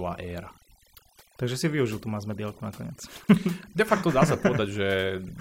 éra. Takže si využil tú masmediálku nakoniec. De facto dá sa povedať, že...